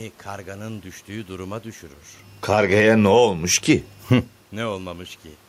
karganın düştüğü duruma düşürür. Kargaya ne olmuş ki? ne olmamış ki?